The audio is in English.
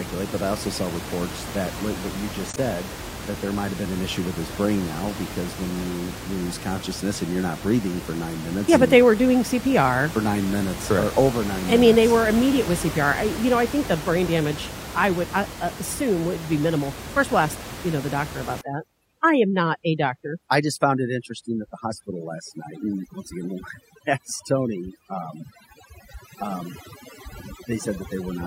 speculate, but I also saw reports that like what you just said, that there might have been an issue with his brain now because when you lose consciousness and you're not breathing for nine minutes. Yeah, but they were doing CPR for nine minutes Correct. or over nine minutes. I mean, they were immediate with CPR. I, you know, I think the brain damage I would I uh, assume would be minimal. Of course, we'll ask, you know, the doctor about that. I am not a doctor. I just found it interesting that the hospital last night, and once again, we'll ask Tony, um, um, they said that they were not